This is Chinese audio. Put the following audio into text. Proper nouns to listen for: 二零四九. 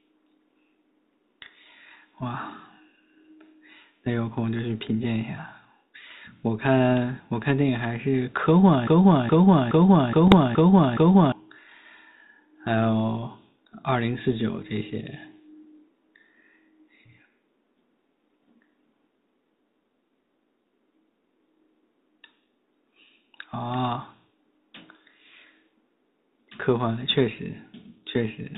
哇，那有空就去品鉴一下。我看我看电影还是科幻还有《二零四九》这些啊，科幻类确实确实，